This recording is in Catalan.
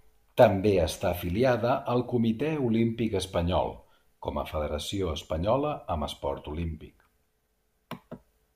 També està afiliada al Comitè Olímpic Espanyol com a federació espanyola amb esport olímpic.